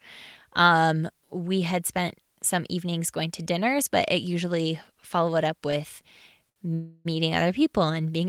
Um, we had spent some evenings going to dinners, but it usually followed up with meeting other people and being